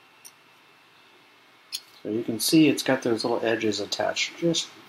So you can see it's got those little edges attached, just